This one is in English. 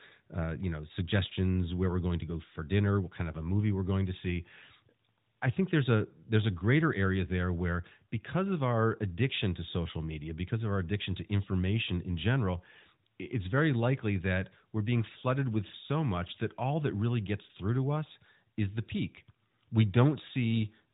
uh, you know, suggestions where we're going to go for dinner, what kind of a movie we're going to see. I think there's a there's a greater area there where because of our addiction to social media, because of our addiction to information in general, it's very likely that we're being flooded with so much that all that really gets through to us is the peak. We don't see,